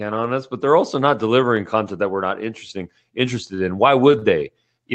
can on us, but they're also not delivering content that we're not interesting interested in. Why would they? You